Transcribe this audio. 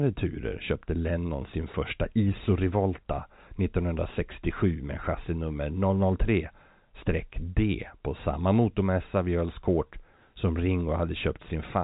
turer köpte Lennon sin första Iso Rivolta 1967 med chassinummer 003-D på samma motormässa vid Ölskort som Ringo hade köpt sin